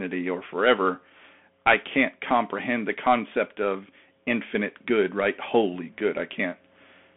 or forever i can't comprehend the concept of infinite good right holy good i can't